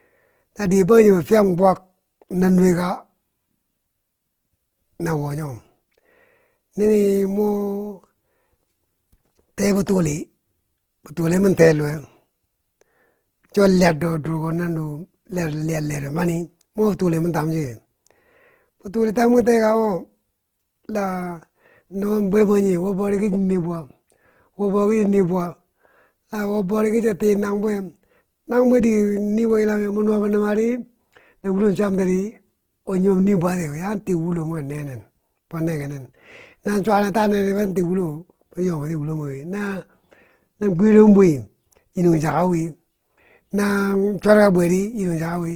ya dige bangjinghebo fyam bwak nanduwe ka, na wo nyo, nine mo tee bituli, bituli im fee luwe cho liyar do durko nanaduwen liyar ler mani, bituli tam ki tee bituli tam ki ka one la no bwebangjinge wo bori ki cho nii bwaa, wo boriki cho nii bwaa, wo bori ki cha tii nang bwiyek, nangbwik dige nii bwaa yalame no mo nuwa bo lumadi wo wulo, chwantairi, wo nyimom nii bwatiye yaan tiu wulo mwe ninen neken nen no chwane taane neri anyomwenti wwo mwe wi, no kwirum bwii, nyinong chaka wi,